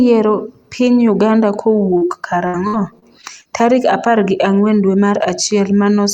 yiero piny Uganda kowuok karang'o ? Tarik apar gi ang'wen dwe mar achiel manosom